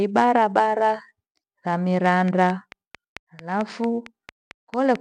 ibarabara thamiranda. Halafu kole